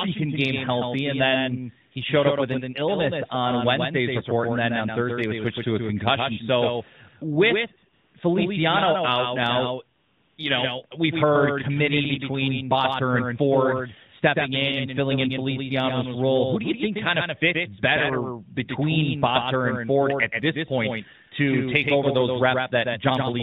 Washington game healthy, and then he showed up with an illness on Wednesday's report, and then on Thursday was switched to a concussion. So with Feliciano out now, you know, we've heard committee between Boettger and Ford stepping in and filling in Feliciano's role. Who do you think kind of fits better between Boettger and Ford at this point to take over those reps that Jon